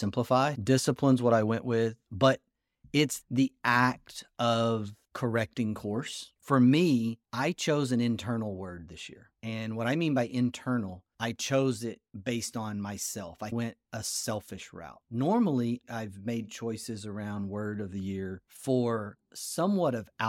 simplify. Discipline's what I went with, but it's the act of correcting course. For me, I chose an internal word this year. And what I mean by internal I chose it based on myself. I went a selfish route. Normally, I've made choices around word of the year for somewhat of